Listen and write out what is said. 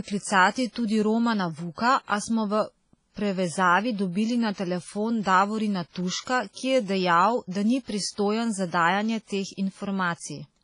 priklicati tudi Romana Vuka, a smo v prevezavi dobili na telefon Davorina Tuška, ki je dejal, da ni pristojen za dajanje teh informacij.